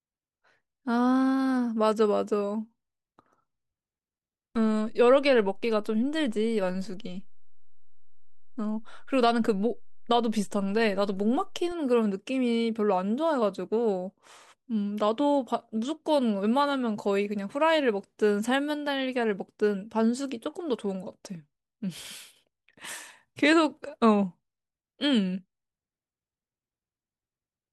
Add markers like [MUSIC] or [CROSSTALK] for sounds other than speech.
아, 맞아, 맞아. 음, 여러 개를 먹기가 좀 힘들지, 완숙이. 어, 그리고 나는 그 목, 나도 비슷한데, 나도 목 막히는 그런 느낌이 별로 안 좋아해가지고, 음, 나도 바- 무조건 웬만하면 거의 그냥 후라이를 먹든 삶은 달걀을 먹든 반숙이 조금 더 좋은 것 같아. 음. [LAUGHS] 계속, 어, 음.